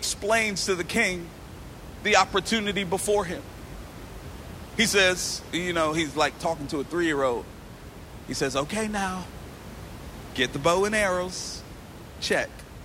explains to the king the opportunity before him. He says, you know, he's like talking to a three year old. He says, okay, now get the bow and arrows, check.